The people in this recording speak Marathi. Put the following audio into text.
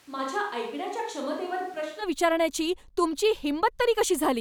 माझ्या ऐकण्याच्या क्षमतेवर प्रश्न करण्याची तुमची हिंमत तरी कशी झाली?